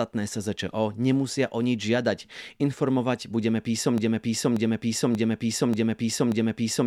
ostatné SZČO nemusia o nič žiadať. Informovať budeme písomne